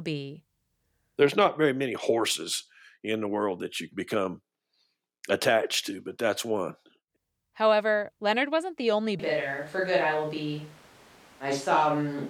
Be. There's not very many horses in the world that you become attached to, but that's one. However, Leonard wasn't the only bidder for Good I Will Be. I saw him